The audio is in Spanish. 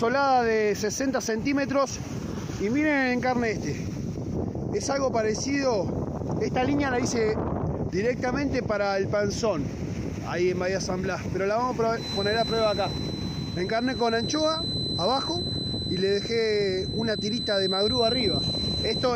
brazolada de 60 centímetros. Y miren el encarne este. Es algo parecido. Esta línea la hice directamente para el panzón, ahí en Bahía San Blas. Pero la vamos a poner a prueba acá. La encarné con anchoa abajo y le dejé una tirita de magrú arriba. Esto